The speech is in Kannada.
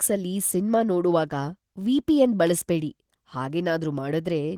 ಸಿನ್ಮಾ ನೋಡೋವಾಗ ವಿ.ಪಿ.ಎನ್. ಬಳಸ್ಬೇಡಿ. ಹಾಗೇನಾದ್ರೂ ಮಾಡುದ್ರೆ